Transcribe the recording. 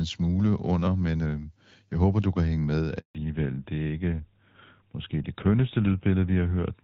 en smule under, men øh, jeg håber, du kan hænge med alligevel. Det er ikke måske det kønneste lydbillede, vi har hørt,